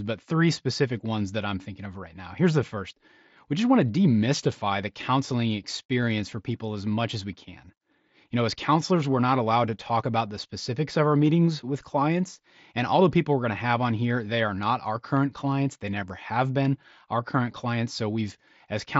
but three specific ones that I'm thinking of right now. Here's the first we just want to demystify the counseling experience for people as much as we can. You know, as counselors, we're not allowed to talk about the specifics of our meetings with clients. And all the people we're going to have on here, they are not our current clients. They never have been our current clients. So we've, as